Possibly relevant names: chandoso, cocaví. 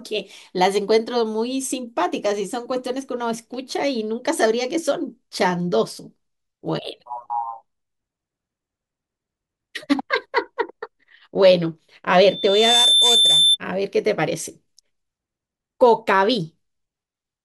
porque las encuentro muy simpáticas y son cuestiones que uno escucha y nunca sabría qué son. Chandoso. Bueno, bueno. A ver, te voy a dar otra. A ver qué te parece. Cocaví.